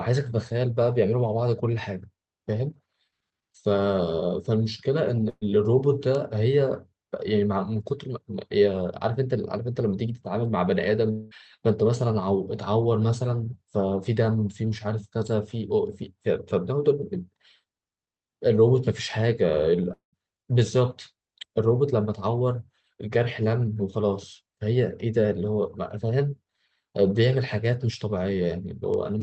تتخيل بقى بيعملوا مع بعض كل حاجه فاهم ف... فالمشكله ان الروبوت ده هي يعني مع... من كتر ما... ما- هي- عارف انت عارف انت لما تيجي تتعامل مع بني ادم فانت مثلا عو... اتعور مثلا ففي دم في مش عارف كذا في في, في... فبناخد الروبوت مفيش حاجه بالظبط الروبوت لما اتعور الجرح لم وخلاص فهي ايه ده اللي هو ما- فاهم بيعمل حاجات مش طبيعية يعني اللي هو انا ما